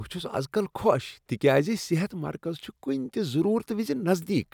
بہٕ چھس از کل خوش تکیاز صحت مرکز چھ کنہ تہ ضرورتہٕ وِزِ نزدیک۔